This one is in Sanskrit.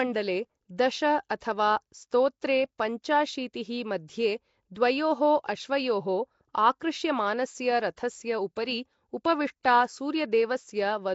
दश अथवा स्तोत्रे पञ्चाशीतिः मध्ये द्वयोः अश्वयोः आकृष्यमानस्य रथस्य उपरि उपविष्टा सूर्यदेवस्य